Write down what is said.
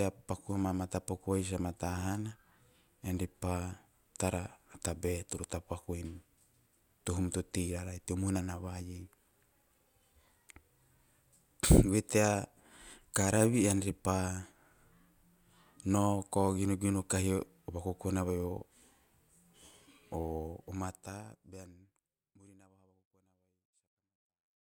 paku ama matapaka vai sa mata hana ean pa tara a tabae toro tapaku tea hum to tei rarai, teo munana va iei. Goe tea karavi ean re pa nao kao geve - geve kahi o vakokona soka mata hana